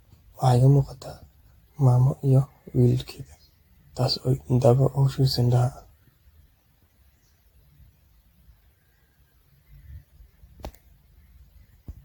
waxaa igamuuqata maamo iyo wilkedhi taas oo daawo ugushubeyso indaha.